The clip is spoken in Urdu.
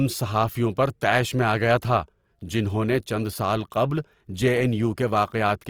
صحافیوں پر طیش میں آ گیا تھا جنہوں نے چند سال قبل جے این یو کے واقعات کے